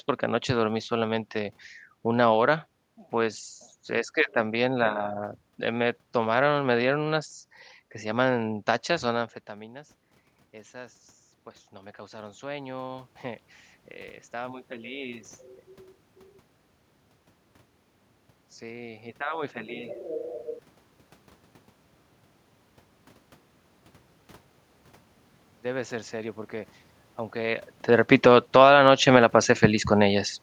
porque anoche dormí solamente una hora. Pues es que también la, eh, me tomaron, me dieron unas que se llaman tachas, son anfetaminas. Esas, pues no me causaron sueño. Eh, estaba muy feliz. Sí, estaba muy feliz. Debe ser serio porque, aunque te repito, toda la noche me la pasé feliz con ellas,